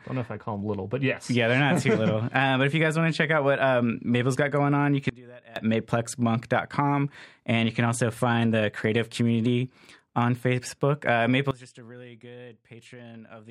I don't know if I call them little, but yes. Yeah, they're not too little. Uh, but if you guys want to check out what um, Maple's got going on, you can do that at maplexmonk.com. And you can also find the creative community on Facebook. Uh, Maple's just a really good patron of